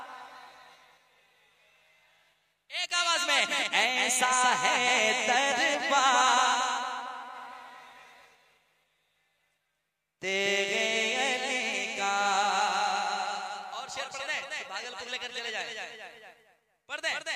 आवाज में ऐसा है दरबा तेरे अली का और शेर पढ़ दे भागलपुर लेकर चले जाए पढ़ दे